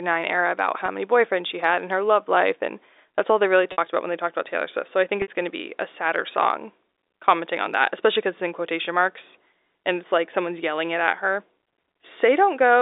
'99 era about how many boyfriends she had and her love life. And that's all they really talked about when they talked about Taylor Swift. So I think it's going to be a sadder song commenting on that, especially because it's in quotation marks and it's like someone's yelling it at her. Say Don't Go,